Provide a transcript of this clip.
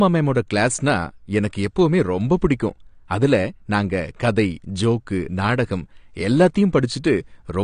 மேமோட கிளாஸ்னா எனக்கு எப்பவுமே ரொம்ப பிடிக்கும். அதுல நாங்க கதை, ஜோக்கு, நாடகம் எல்லாத்தையும் படிச்சிட்டு